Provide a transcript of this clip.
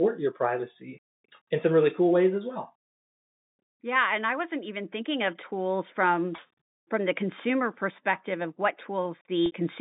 your privacy in some really cool ways as well yeah and i wasn't even thinking of tools from from the consumer perspective of what tools the consumer